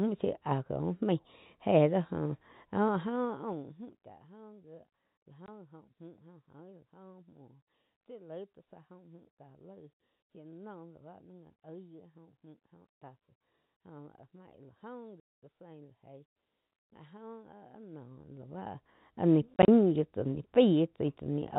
mü shiu ajo úh mái jéh dóh jóh có áh jóh aum mjú cháh áh jóh gíe láh óh gí oh mü joi lá joh muo tsi laíg tá záh joh müh ká laíg shíu lá noh lá báh já óig gí jóh muh óh tasa jóh maig la jóh tsá sein la jeig áh joh áh noh láh báh áh ni paín gi tsá ni paig gi tsáo tsáh níh